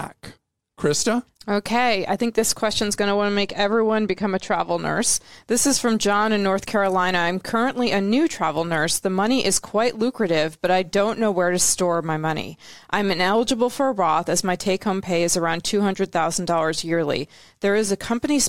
back. Christa? Okay, I think this question is going to want to make everyone become a travel nurse. This is from John in North Carolina. I'm currently a new travel nurse. The money is quite lucrative, but I don't know where to store my money. I'm ineligible for a Roth as my take home pay is around $200,000 yearly. There is a company